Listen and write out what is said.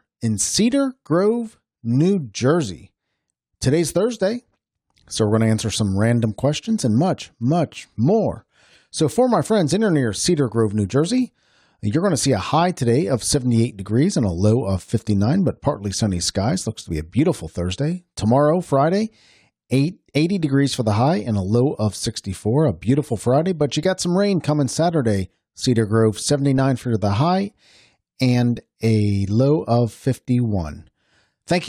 in Cedar Grove, New Jersey. Today's Thursday, so we're going to answer some random questions and much, much more. So for my friends in or near Cedar Grove, New Jersey, you're going to see a high today of 78 degrees and a low of 59, but partly sunny skies. Looks to be a beautiful Thursday. Tomorrow, Friday, 80 degrees for the high and a low of 64. A beautiful Friday, but you got some rain coming Saturday. Cedar Grove, 79 for the high and a low of 51. Thank